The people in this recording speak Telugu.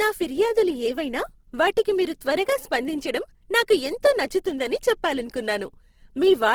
నా ఫిర్యాదులు ఏవైనా వాటికి మీరు త్వరగా స్పందించటం నాకు ఎంతో నచ్చుతుందని చెప్పాలనుకున్నాను. మీ